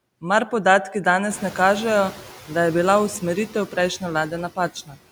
Mar podatki danes ne kažejo, da je bila usmeritev prejšnje vlade napačna?